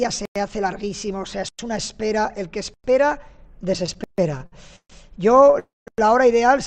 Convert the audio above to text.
se hace larguísimo, o sea, es una espera, el que espera, desespera. Yo, la hora ideal